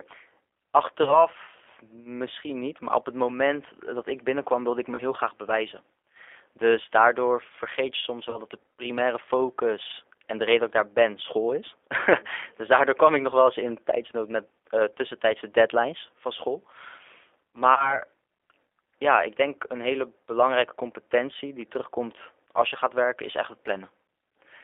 Achteraf misschien niet, maar op het moment dat ik binnenkwam wilde ik me heel graag bewijzen. Dus daardoor vergeet je soms wel dat de primaire focus en de reden dat ik daar ben school is. dus daardoor kwam ik nog wel eens in tijdsnood met uh, tussentijdse deadlines van school. Maar ja, ik denk een hele belangrijke competentie die terugkomt als je gaat werken, is echt het plannen.